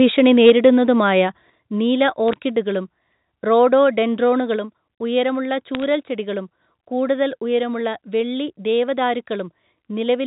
നേരിടുന്നതുമായ നീല ഓർക്കിഡുകളും റോഡോഡെൻഡ്രോണുകളും ഉയരമുള്ള ചൂരല്‍ച്ചെടികളും കൂടുതല്‍ ഉയരമുള്ള വെള്ളി ദേവദാരുക്കളും നിലവിലുള്ള